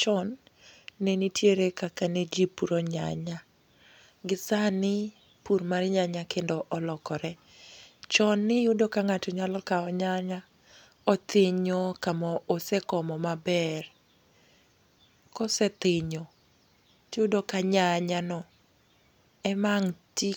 machon ne nitiere kaka ne jipuro nyanya. Gi sani, pur mar nyanya kendo olokore. Chon niyudo ka ng'ato nyalo kawo nyanya, othinyo kama osekomo maber. Kosethinyo, tiyudo ka nyanyano ema ang' ti